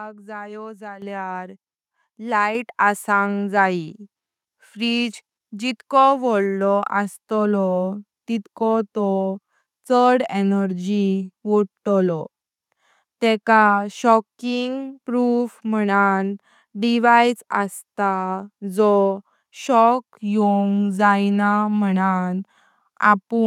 जयो जल्यार लाइट असांग जय। फ्रिज जितको वडलो अस्तलो तितको तो चड एनर्जी व्हडलो। तेका शॉकिंग प्रुफ मणण डिवाइस अस्त, जो शॉक येउंग जाईना मणण आपुण